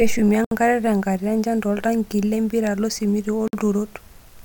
Keshumi enkare tenkata enchan tooltankii le mpira, losimiti, olturot.